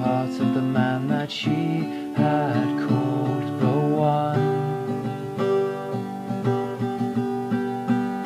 heart of the man that she had called the one